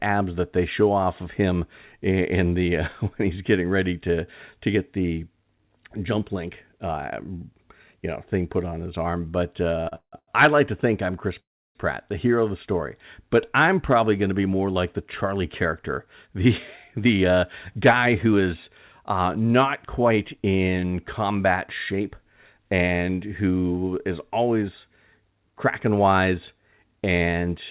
abs that they show off of him in the uh, when he's getting ready to to get the jump link uh, you know thing put on his arm. But uh, I like to think I'm Chris Pratt, the hero of the story. But I'm probably going to be more like the Charlie character, the the uh, guy who is uh, not quite in combat shape and who is always cracking wise and